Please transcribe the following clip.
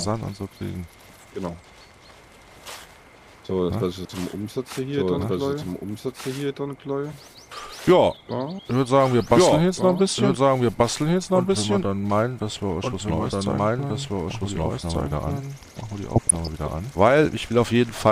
Sand und so kriegen. Genau. So, das ja? ist zum Umsatz hier dann gleich. Ja, ich würde sagen, wir basteln jetzt noch ein bisschen. Und wenn wir dann meinen, dass wir euch was Neues zeigen können, machen wir die Aufnahme wieder an. Weil ich will auf jeden Fall,